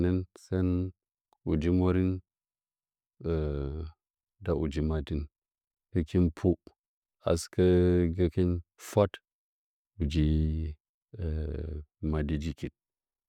lɚnɚn uji morin nda uji madɨh hɨkih pu a sɨkɚ gɚkɨn fwaɗ uji madɨ nji kɨn